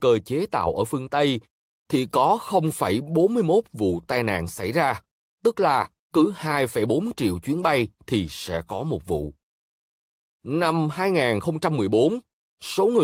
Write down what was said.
cơ chế tạo ở phương Tây thì có 0,41 vụ tai nạn xảy ra, tức là cứ 2,4 triệu chuyến bay thì sẽ có một vụ. Năm 2014, số người